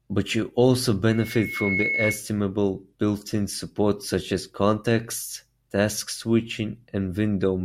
But you also benefit from the estimable built-in support such as contexts, task switching, and window